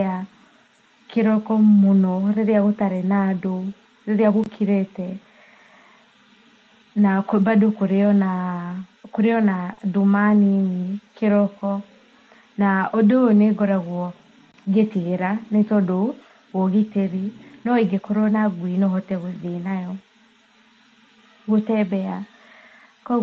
kĩroko mũno rĩrĩa gũtarĩ na andũ. Rĩrĩa gũkirĩte, na kuo bado kũrĩ ona kũrĩ ona nduma nini kĩroko. Na ũndũ ũyũ nĩ ngoragwo ngĩtigĩra nĩ tondũ wa ũgitĩri, no ingĩkorwo na ngui no hote guthiĩ nayo gutembea.